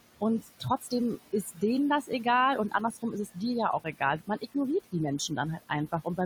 Und trotzdem ist denen das egal und andersrum ist es dir ja auch egal. Man ignoriert die Menschen dann halt einfach. Und bei